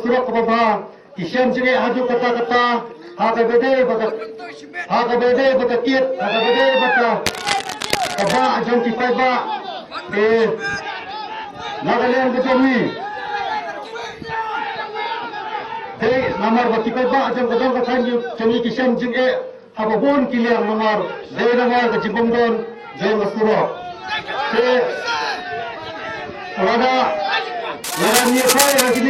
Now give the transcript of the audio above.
surat kau bawa. Kisah cerai hadu kata kata, hadu bede betul, hadu bede betul tiat, hadu bede betul. Kau bawa jom kita bawa. Eh, wah dah lelum kajungi. namar ba tikol ba jam ba jam ba thang yu chami ki sham jing e ha ba bon ki liang namar zay namar ba jibong don zay ma suro te rada rada niya khai ha gini